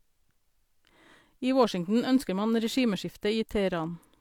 I Washington ønsker man regimeskifte i Teheran.